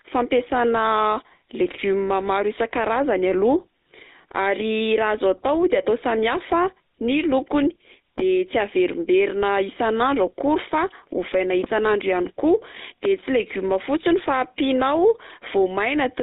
fampiasana legioma maro isan-karazany aloa, ary raha azo atao de atao samy hafa ny lokony de tsy averimberina isan'andro akory fa ovaina isan'andro ihany koa, de tsy legioma fotsiny fa ampinao voamaina toy